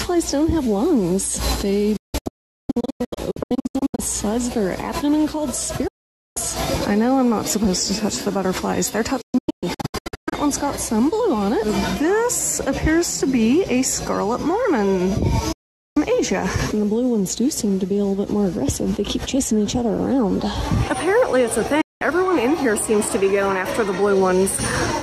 Butterflies don't have lungs. They breathe in little openings on the sides of their abdomen called spiracles. I know I'm not supposed to touch the butterflies. They're touching me. And that one's got some blue on it. This appears to be a scarlet Mormon. from Asia. And the blue ones do seem to be a little bit more aggressive. They keep chasing each other around. Apparently it's a thing. Everyone in here seems to be going after the blue ones.